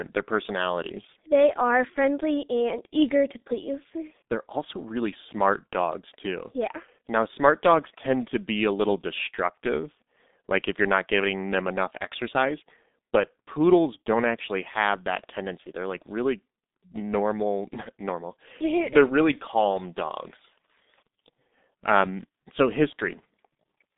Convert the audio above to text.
their personalities? They are friendly and eager to please. They're also really smart dogs too. Yeah. Now, smart dogs tend to be a little destructive, like if you're not giving them enough exercise, but poodles don't actually have that tendency. They're like really normal normal. They're really calm dogs. Um, so history.